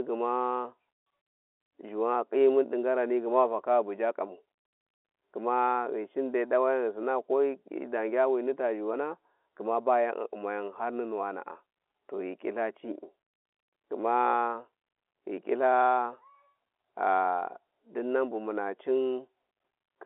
gma zhuwan a khiyimun di ngarani gma ghi taka dai buja kam kamu gma ghinshin dai lawargan ghi sina ko hi dangya wini tazherona gma bayan mayan har hunuwana to ghi falltha cito gma ghi kiltha dinnan bu muna cin